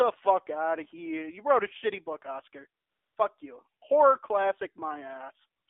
the fuck out of here. You wrote a shitty book, Oscar. Fuck you. Horror classic my ass.